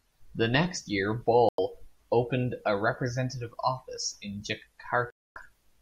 The next year BoI opened a representative office in Jakarta.